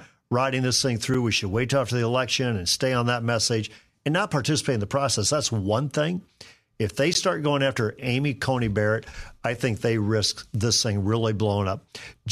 riding this thing through, we should wait till after the election and stay on that message and not participate in the process, that's one thing. If they start going after Amy Coney Barrett, I think they risk this thing really blowing up.